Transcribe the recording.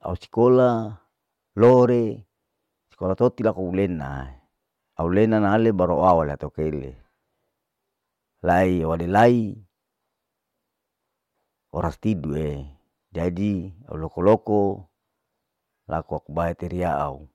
au skola, lore, skola toti laku hulenae, au lena lahale baru au latu kele, lae wale lai oras tidu e, jadi au loko loko laku aku ba iter riya au,